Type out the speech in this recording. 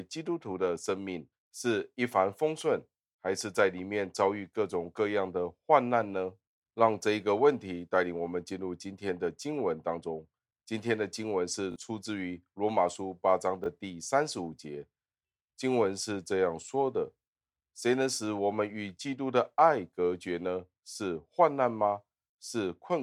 基督徒的生命是一帆风顺，还是在里面遭遇各种各样的患难呢？让这一个问题带领我们进入今天的经文当中。今天的经文是出自于罗马书八章的第三十五节，经文是这样说的。谁能使我们与基督的爱隔绝呢？是患难吗？是困